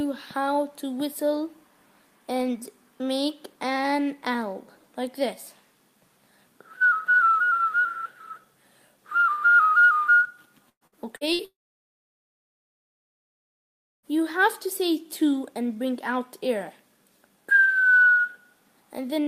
you how to whistle and make an L like this. okay? you have to say two and bring out air. And the